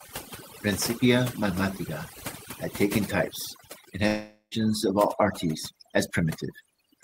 "Principia Mathematica" had taken types, and hence relations of all arities, as primitive.